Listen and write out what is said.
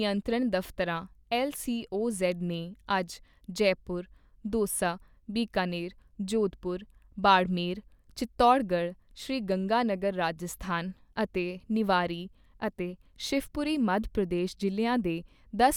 ਨਿਯੰਤਰਣ ਦਫਤਰਾਂ ਐੱਲਸੀਓਜ਼ ਨੇ ਅੱਜ ਜੈਪੁਰ, ਦੌਸਾ, ਬੀਕਾਨੇਰ, ਜੋਧਪੁਰ, ਬਾੜਮੇਰ, ਚਿਤੌੜਗੜ, ਸ਼੍ਰੀ ਗੰਗਾਨਗਰ ਰਾਜਸਥਾਨ ਅਤੇ ਨਿਵਾਰੀ ਅਤੇ ਸ਼ਿਵਪੁਰੀ ਮੱਧ ਪ੍ਰਦੇਸ਼ ਜ਼ਿਲ੍ਹਿਆਂ ਦੇ ਦਸ